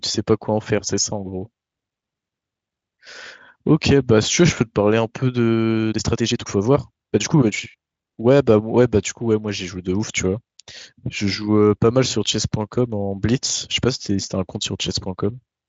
tu sais pas quoi en faire, c'est ça en gros. Ok, bah si tu veux, je peux te parler un peu de des stratégies et tout qu'il faut avoir. Bah du coup, euh, tu- ouais, bah ouais, bah du coup, ouais, moi j'ai joué de ouf, tu vois. Je joue euh, pas mal sur chess.com en blitz. Je sais pas si t'es- si t'as un compte sur chess.com.